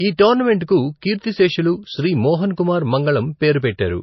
ఈ టోర్నమెంట్కు కీర్తిశేషులు శ్రీ మోహన్ కుమార్ మంగళం పేరు పెట్టారు.